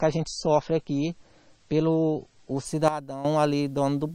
que a gente sofre aqui pelo o cidadão ali dono do